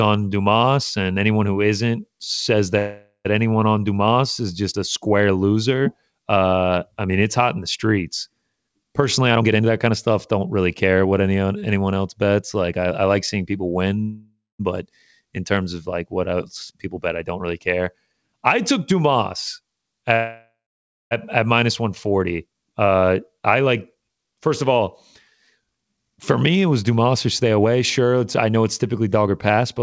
on Dumas, and anyone who isn't says that anyone on Dumas is just a square loser. Uh, I mean, it's hot in the streets. Personally, I don't get into that kind of stuff. Don't really care what any anyone else bets. Like, I, I like seeing people win, but in terms of like what else people bet, I don't really care. I took Dumas at, at minus 140. Uh, I like, first of all, for me, it was Dumas or stay away. Sure, it's I know it's typically dog or pass, but